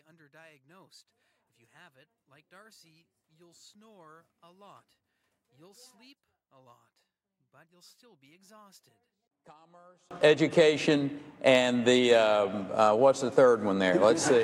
underdiagnosed. If you have it, like Darcy, you'll snore a lot. You'll sleep a lot, but you'll still be exhausted commerce, education, and the um, uh, what's the third one there? Let's see.